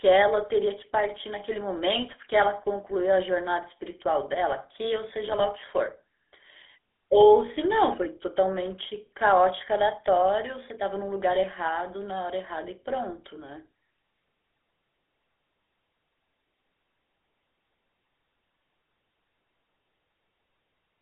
que ela teria que partir naquele momento, porque ela concluiu a jornada espiritual dela aqui, ou seja lá o que for. Ou se não, foi totalmente caótico, aleatório, você tava num lugar errado, na hora errada e pronto, né?